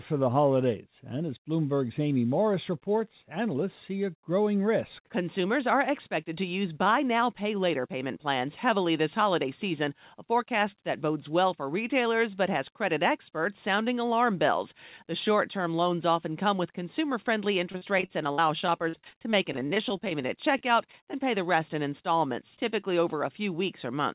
for the holidays. And as Bloomberg's Amy Morris reports, analysts see a growing risk. Consumers are expected to use buy now, pay later payment plans heavily this holiday season, a forecast that bodes well for retailers but has credit experts sounding alarm bells. The short term loans often come with consumer friendly interest rates and allow shoppers to make an initial payment at checkout, then pay the rest in installments, typically over a few weeks or months.